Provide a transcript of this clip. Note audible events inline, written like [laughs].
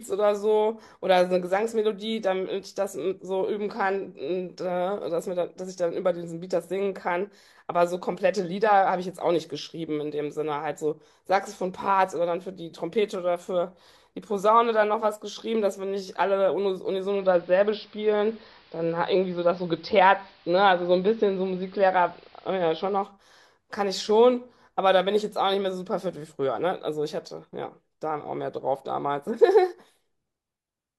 oder so, oder so eine Gesangsmelodie, damit ich das mm, so üben kann und äh, dass mir dann, dass ich dann über diesen Beat das singen kann. Aber so komplette Lieder habe ich jetzt auch nicht geschrieben in dem Sinne, halt so Saxophon-Parts oder dann für die Trompete oder für die Posaune dann noch was geschrieben, dass wenn nicht alle unis- unisono dasselbe spielen, dann ha- irgendwie so das so geterzt, ne? Also so ein bisschen so Musiklehrer, äh, ja, schon noch, kann ich schon, aber da bin ich jetzt auch nicht mehr so super fit wie früher, ne? Also ich hatte, ja, da auch mehr drauf damals. [laughs]